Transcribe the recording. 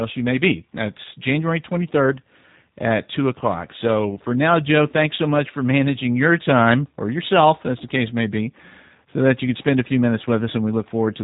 else you may be. That's January 23rd at 2 o'clock. So for now, Joe, thanks so much for managing your time, or yourself, as the case may be, so that you could spend a few minutes with us. And we look forward to